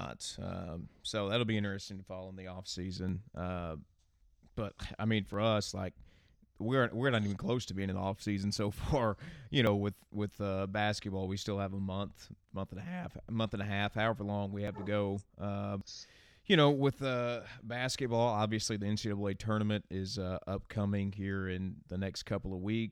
not. Um, so that'll be interesting to follow in the off season. Uh, but I mean, for us, like we're we're not even close to being in the off season so far. You know, with with uh, basketball, we still have a month, month and a half, month and a half, however long we have to go. Uh, you know, with uh, basketball, obviously the NCAA tournament is uh, upcoming here in the next couple of weeks.